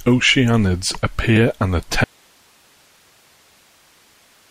Oceanids appear and attempt